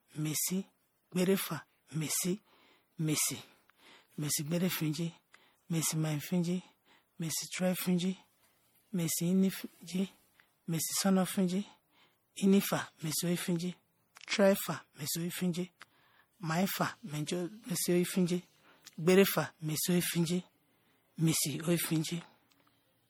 mesi gbere fa mesi, mesi, mesigbere finji, mesi mai finji, mesi trei finji, mesi ini finji, mesi sono finji, ini fa mesi oyi finji, trei fa mesi oyi finji, mai fa mesi oyi finji, gbere fa mesi oyi finji, mesi oyi finji.